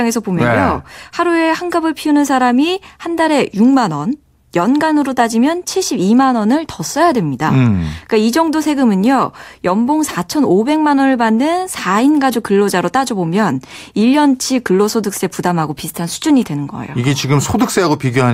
입장에서 보면요. 네. 하루에 한갑을 피우는 사람이 한 달에 6만 원, 연간으로 따지면 72만 원을 더 써야 됩니다. 음. 그러니까 이 정도 세금은요. 연봉 4,500만 원을 받는 4인 가족 근로자로 따져 보면 1년치 근로소득세 부담하고 비슷한 수준이 되는 거예요. 이게 지금 소득세하고 비교하니까